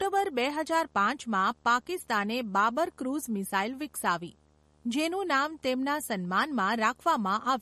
October બે હજાર પાંચમાં, પાકિસ્તાને બાબર ક્રૂઝ મિસાઈલ વિકસાવી, જેનું નામ તેમના સન્માનમાં રાખવામાં